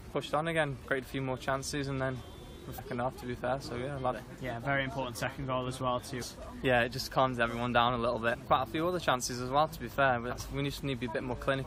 pushed on again, created a few more chances, and then we thought second half. To be fair, so yeah, lads Yeah, very important second goal as well to heads. Yeah, it just calms everyone down a little bit, quite a few other chances as well. To be fair, we, we just need to be a bit more clinical,